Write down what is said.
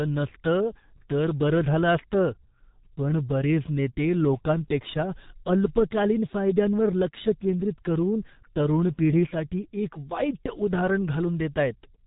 नसतं तर बरं झालं असतं, पण बरेच नेते लोकांपेक्षा अल्पकालीन फायद्यांवर लक्ष केंद्रित करून तरुण पिढीसाठी एक वाईट उदाहरण घालून देतायत.